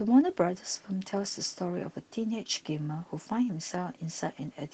Warner Bros film tells the story of a teenage gamer who finds himself inside an